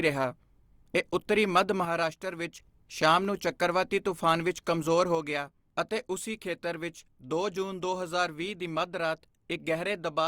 ਰਿਹਾ, ਇਹ ਉੱਤਰੀ ਮੱਧ ਮਹਾਰਾਸ਼ਟਰ ਵਿੱਚ ਸ਼ਾਮ ਨੂੰ ਚੱਕਰਵਾਤੀ ਤੂਫਾਨ ਵਿੱਚ ਕਮਜ਼ੋਰ ਹੋ ਗਿਆ ਅਤੇ ਉਸੀ ਖੇਤਰ ਵਿੱਚ ਦੋ ਜੂਨ, ਦੋ ਹਜ਼ਾਰ ਵੀਹ ਦੀ ਮੱਧ ਰਾਤ ਇੱਕ ਗਹਿਰੇ ਦਬਾਅ